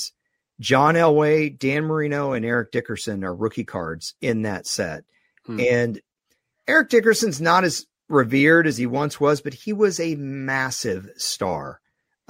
John Elway, Dan Marino, and Eric Dickerson are rookie cards in that set. Hmm. And Eric Dickerson's not as revered as he once was, but he was a massive star.